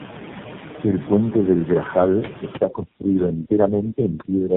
El Puente del Grajal está construido enteramente en piedra